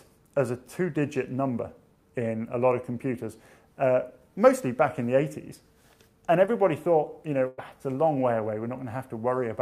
as a two-digit number in a lot of computers, uh, mostly back in the 80s. And everybody thought, you know, ah, it's a long way away. We're not going to have to worry